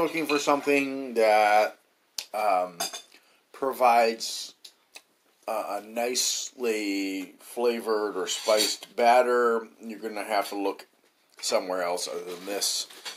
looking for something that um, provides a nicely flavored or spiced batter, you're going to have to look somewhere else other than this.